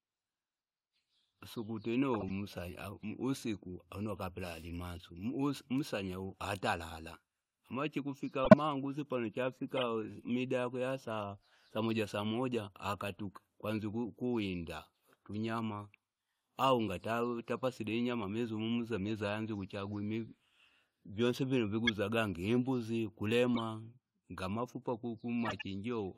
Sukutu wino msai usiku akapela ali mansa usiku musanya uu atalala mara chikufaka managuzi mida yakwe ya samoja samoja okatuka kwanza kuwinda tunyama au nga atapasite inyama amiza mumuzi amiza aanzye kuchagua vyonsi ngi mbuzi akulemanga amafupa kumachinjio